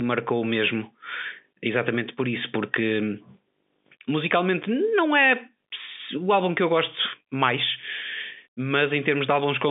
marcou mesmo, exatamente por isso, porque musicalmente não é o álbum que eu gosto mais, mas em termos de álbuns